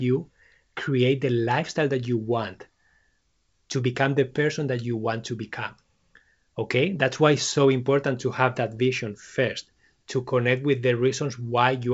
you create the lifestyle that you want to become the person that you want to become. Okay? That's why it's so important to have that vision first, to connect with the reasons why you